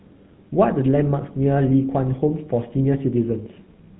what are the landmarks near Ling Kwang Home for Senior Citizens